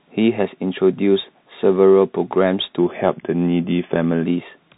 he has introduced several programmes to help the needy families